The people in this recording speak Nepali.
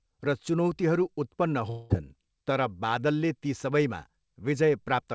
र चुनौतीहरू उत्पन्न हुन्छन् तर बादलले ती सबैमा विजय प्राप्त